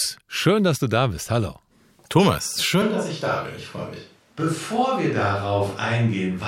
schön, dass du da bist. Hallo. Thomas, schön, dass ich da bin. Ich freue mich. Bevor wir darauf eingehen,